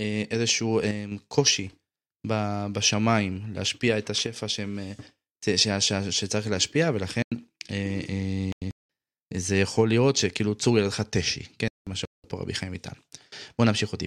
אה, איזשהו אה, קושי ב, בשמיים להשפיע את השפע שהם, אה, ש, ש, שצריך להשפיע, ולכן אה, אה, זה יכול להיות שכאילו צור ילדך תשי, כן? פה רבי חיים איתן. בואו נמשיך עוד